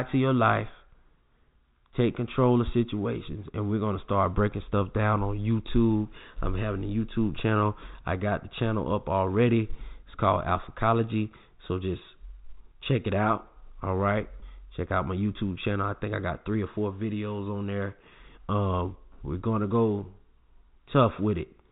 it to your life take control of situations and we're going to start breaking stuff down on youtube i'm having a youtube channel i got the channel up already it's called alphacology so just check it out all right check out my youtube channel i think i got three or four videos on there um, we're going to go tough with it